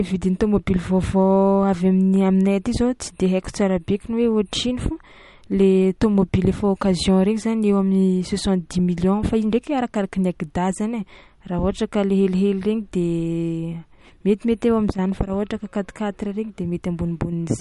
vidin'ny tômôbily vaovao avy amin'ny aminay aty zao tsy de haika tsara bekiny hoe ohatrino fô le tômôbily efa occasion regny zany eo amin'ny soixante dix millions fa izy ndraiky e arakaraky ny agedazany ai, raha ohatra ka le helihely regny de metimety eo am'zany fa raha ohatra ka quatre quatre regny de mety ambonimbonin'izany.